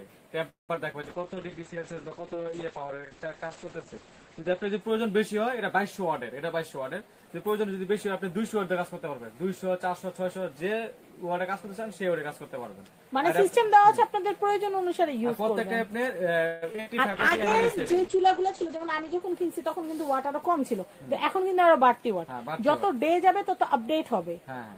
Temper দেখাবে যে কত ডিগ্রি সেলসিয়াস বা কত ইয়ে পাওয়ার কাজ চলতেছে যদি আপনার যদি প্রয়োজন বেশি হয় এটা বাইশো ওয়াটের এটা বাইশো ওয়াটের যে প্রয়োজন যদি বেশি আপনি দুইশো ওয়ার্ডে কাজ করতে পারবেন দুইশো চারশো ছয়শো যে ওয়ার্ডে কাজ করতে চান সেই ওয়ার্ডে কাজ করতে পারবেন মানে সিস্টেম দেওয়া আছে আপনাদের প্রয়োজন অনুসারে ইউজ প্রত্যেকটা আপনি 85 আগে যে চুলাগুলো ছিল যেমন আমি যখন কিনছি তখন কিন্তু ওয়াট আরো কম ছিল এখন কিন্তু আরো বাড়তি ওয়াট হ্যাঁ, যত ডে যাবে তত আপডেট হবে হ্যাঁ।